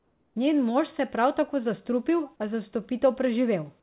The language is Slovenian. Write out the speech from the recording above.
Njen mož se je prav tako zastrupil, a zastrupitev preživel.